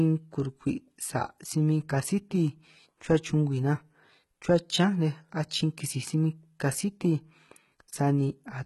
kurukwi' sa' si min kasiti chuhua chumgwi nan chuhua chiñán nej achin kisij si min kasiti, sani a